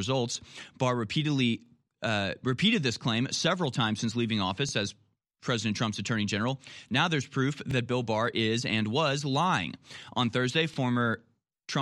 results. Barr repeatedly uh, repeated this claim several times since leaving office as President Trump's attorney general. Now there's proof that Bill Barr is and was lying. On Thursday, former Trump